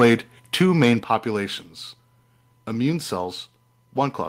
two main populations immune cells, one